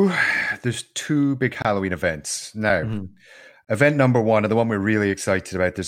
There's two big Halloween events now. Mm-hmm. Event number one, and the one we're really excited about, there's